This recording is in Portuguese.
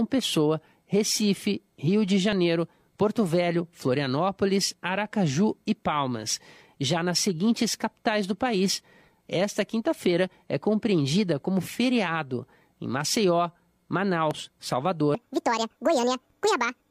Pessoa, Recife, Rio de Janeiro, Porto Velho, Florianópolis, Aracaju e Palmas. Já nas seguintes capitais do país, esta quinta-feira é compreendida como feriado em Maceió, Manaus, Salvador, Vitória, Goiânia, Cuiabá,